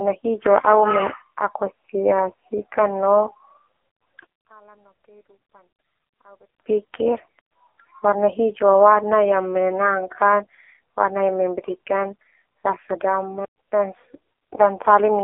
hijau au mengasosiasikan no alam no kehidupan. Au berpikir warna hijau warna yang menenangkan, warna yang memberikan rasa damai dan saling